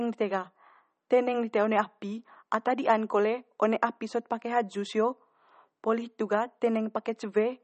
lite gah. Teneng lite one api, ata di'an kole one api sot pake haju sio poli hitu gah teneng pake cewe